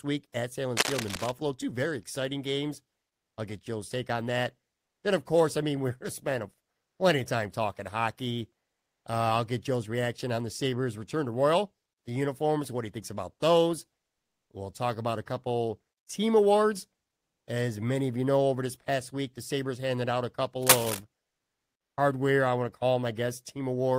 week at Sahlen's Field in Buffalo. Two very exciting games. I'll get Joe's take on that. Then, of course, I mean, we're going to spend plenty of time talking hockey. Uh, I'll get Joe's reaction on the Sabres' return to Royal, the uniforms, what he thinks about those. We'll talk about a couple team awards. As many of you know, over this past week, the Sabres handed out a couple of hardware, I want to call them, I guess, team awards